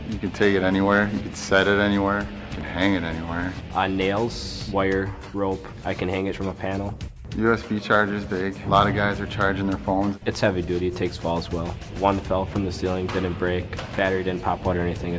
You can take it anywhere. You can set it anywhere hang it anywhere. On nails, wire, rope, I can hang it from a panel. USB charger's big. A lot of guys are charging their phones. It's heavy duty, it takes falls well. One fell from the ceiling, didn't break. Battery didn't pop out or anything,